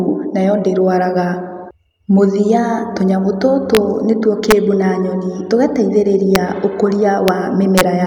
nayo ndĩrwaraga. Mũthia, tũnyamũ tũtũ nĩtuo kĩmbu na nyoni, tũgateithĩrĩria ũkũria wa mĩmera